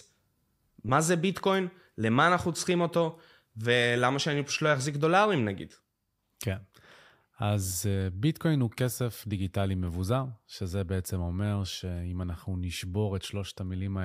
מה זה ביטקוין? למה אנחנו צריכים אותו, ולמה שאני פשוט לא אחזיק דולרים נגיד. כן. אז אה, ביטקוין הוא כסף דיגיטלי מבוזר, שזה בעצם אומר שאם אנחנו נשבור את שלושת המילים